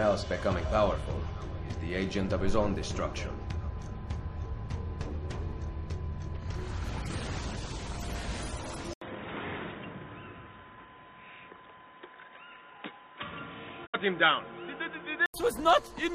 else becoming powerful is the agent of his own destruction. Cut him down! This was not in